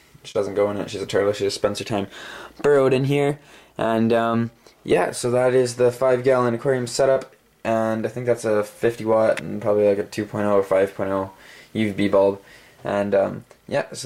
she doesn't go in it. She's a turtle. She just spends her time burrowed in here. And um, yeah, so that is the five gallon aquarium setup. And I think that's a 50 watt and probably like a 2.0 or 5.0 UVB bulb. And um, yeah, so